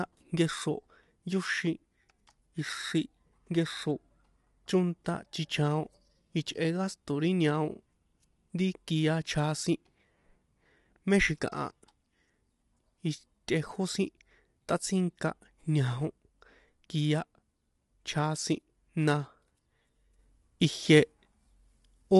nkexro yóxin ixri nkexro chónta chichaon ichꞌe gásto̱ ri ñao kia chjasin mé xi̱kaha tꞌejó sin tꞌatsínka ñao kia chjasin na ijie